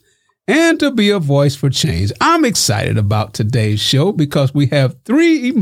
and to be a voice for change. I'm excited about today's show because we have three